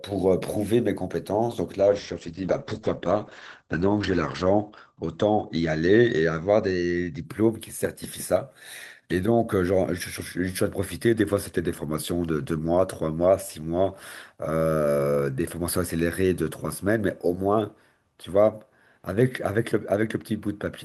pour euh, prouver mes compétences. Donc là, je me suis dit, bah, pourquoi pas? Maintenant que j'ai l'argent, autant y aller et avoir des diplômes qui certifient ça. Et donc, euh, genre, je, je, je- je suis en profiter. Des fois, c'était des formations de deux mois, trois mois, six mois, euh, des formations accélérées de trois semaines. Mais au moins, tu vois, avec, avec le, avec le petit bout de papier,